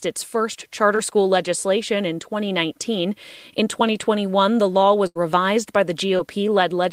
its first charter school legislation in 2019. In 2021, the law was revised by the GOP led